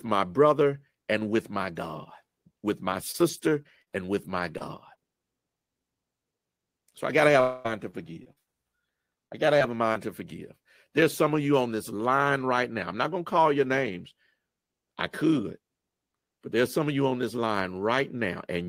my brother and with my God, with my sister and with my God. So I got to have mind to forgive. I got to have a mind to forgive. There's some of you on this line right now. I'm not going to call your names. I could. But there's some of you on this line right now, and